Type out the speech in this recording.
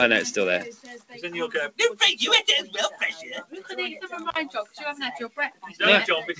Oh no, it's still there. It's in your No, Frank, you ate it as well, Fisher. You can eat some of my chocolates. You haven't had your breakfast. No, yet. Jon, because